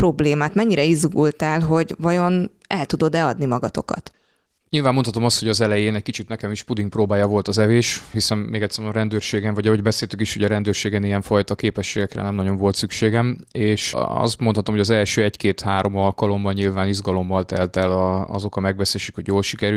problémát, mennyire izgultál, hogy vajon el tudod-e adni magatokat? Nyilván mondhatom azt, hogy az elején egy kicsit nekem is puding próbája volt az evés, hiszen még egyszer a rendőrségen, vagy ahogy beszéltük is, hogy a rendőrségen ilyenfajta képességekre nem nagyon volt szükségem, és azt mondhatom, hogy az első egy-két-három alkalommal nyilván izgalommal telt el a, azok a megbeszélésük, hogy jól sikerüljön.